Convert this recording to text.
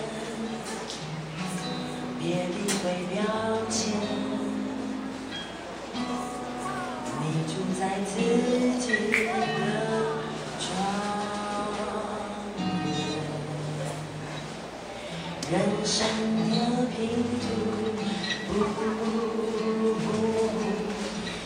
别理会标签，你住在自己。想要拼图，